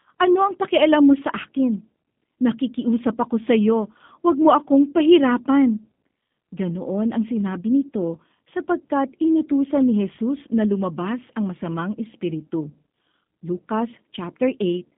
ano ang pakialam mo sa akin? Nakikiusap ako sa iyo, huwag mo akong pahirapan. Ganoon ang sinabi nito sapagkat inutusan ni Jesus na lumabas ang masamang espiritu. Lucas chapter 8